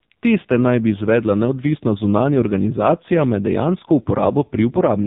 Teste naj bi izvedla neodvisna zunanja organizacija med dejansko uporabo pri